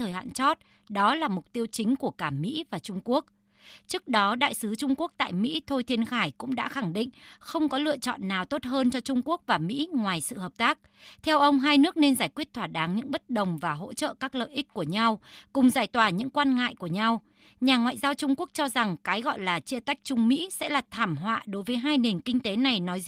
thời hạn chót. Đó là mục tiêu chính của cả Mỹ và Trung Quốc. Trước đó, đại sứ Trung Quốc tại Mỹ Thôi Thiên Khải cũng đã khẳng định không có lựa chọn nào tốt hơn cho Trung Quốc và Mỹ ngoài sự hợp tác. Theo ông, hai nước nên giải quyết thỏa đáng những bất đồng và hỗ trợ các lợi ích của nhau, cùng giải tỏa những quan ngại của nhau. Nhà ngoại giao Trung Quốc cho rằng cái gọi là chia tách Trung Mỹ sẽ là thảm họa đối với hai nền kinh tế này nói